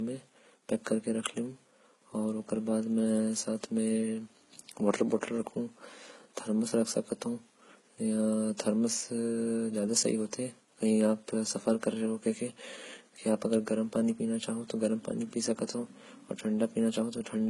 अपन सफर म पी सकत